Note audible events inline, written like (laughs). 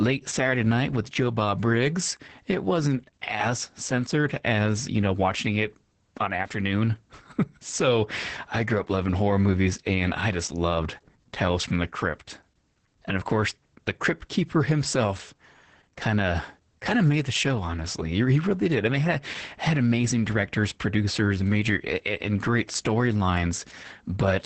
late Saturday night with Joe Bob Briggs, it wasn't as censored as, you know, watching it on afternoon. (laughs) so I grew up loving horror movies and I just loved Tales from the Crypt. And of course, the Crypt Keeper himself kind of kind of made the show. Honestly, he really did. I mean, had had amazing directors, producers, major and great storylines, but